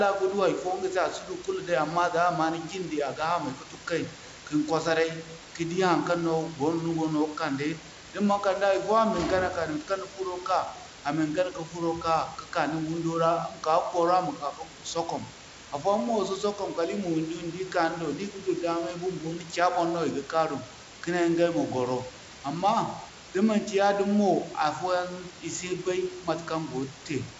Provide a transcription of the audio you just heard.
ga du hay'fo ɲga se, hanka si du kulu se amma za a ma ni jinde, a ga haamay ka tun kay kin kwasaray kadi hankan no goono ni go kande. Din man kande hay'fo a min gana ka matekaŋ ni furo ka, a min gana ka furo ka, ka'ka ni windo ra, a ma ka gwaro a ma ka'ka sakwam. Afooyaŋ mo si sakwam kali'ma windi-windi ka'ka, ni do di ga du daama bunbo ni ca boŋ no i ga kaarum ka ne ingay ma gwaro. Amma, da manci yaadin mo afooyaŋ i si bay matekaŋ go te.